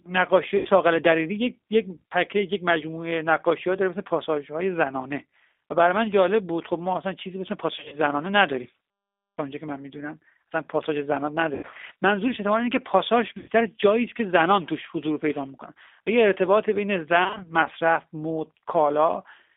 نقاشی ساقل دریری یک یک پکیج یک مجموعه نقاشی ها داره مثل پاساژ های زنانه و برای من جالب بود خب ما اصلا چیزی مثل پاساژ زنانه نداریم تا اونجا که من میدونم اصلا پاساژ زنان نداریم منظورش احتمال اینه که پاساژ بیشتر جایی است که زنان توش حضور پیدا میکنن و یه ارتباط بین زن مصرف مد کالا